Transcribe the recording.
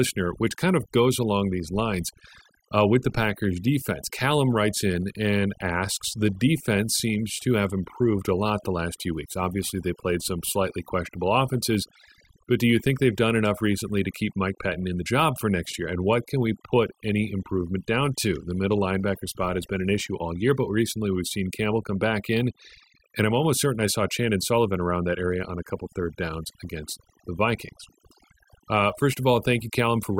listener, which kind of goes along these lines uh, with the Packers defense. Callum writes in and asks The defense seems to have improved a lot the last few weeks. Obviously, they played some slightly questionable offenses but do you think they've done enough recently to keep Mike Pettin in the job for next year? And what can we put any improvement down to? The middle linebacker spot has been an issue all year, but recently we've seen Campbell come back in. And I'm almost certain I saw Chandon Sullivan around that area on a couple third downs against the Vikings. Uh, first of all, thank you, Callum, for